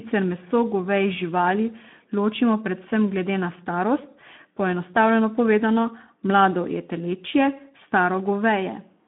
Sicer meso govejih živali ločimo predvsem glede na starost, poenostavljeno povedano, mlado je telečje, staro goveje.